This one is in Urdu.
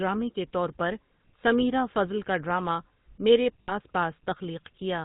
ڈرامے کے طور پر سمیرہ فضل کا ڈراما میرے پاس پاس تخلیق کیا۔